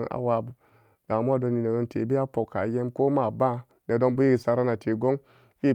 tebe apokkage nedo nbu i sarana tegoong i